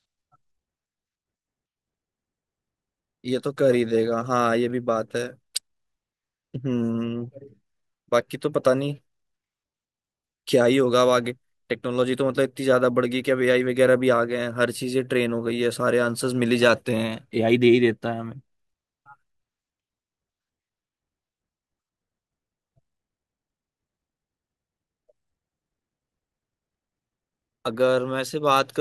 ये तो कर ही देगा हाँ ये भी बात है हम्म बाकी तो पता नहीं क्या ही होगा अब आगे टेक्नोलॉजी तो मतलब इतनी ज्यादा बढ़ गई कि अब एआई वगैरह भी आ गए हैं हर चीजें ट्रेन हो गई है सारे आंसर्स मिल ही जाते हैं एआई दे ही देता है हमें अगर मैं से बात